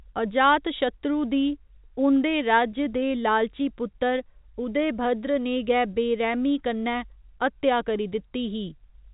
अजातशत्रु दी, उं'दे राज्य दे लालची पुत्तर उदयभद्र ने गै बेरैह्मी कन्नै हत्या करी दित्ती ही।